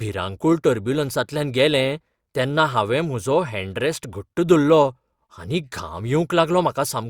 भिरांकूळ टर्ब्युलंसांतल्यान गेलें तेन्ना हांवें म्हजो हॅंडरॅस्ट घट्ट धरलो आनी घाम येवंक लागलो म्हाका